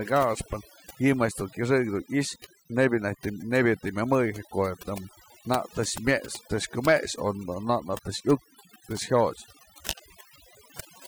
kaxpën, ji'im a'ax dun kyëxëk dun i'ixë neby je të myamë ko'o nak të myëx tëx kyumex o nak naj të yukë të jyoch.